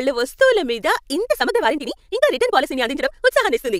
వస్తువుల మీద ఇంత సమగ్ర వారంటీని, ఇంకా రిటర్న్ పాలసీని అందించడం ఉత్సాహనిస్తుంది.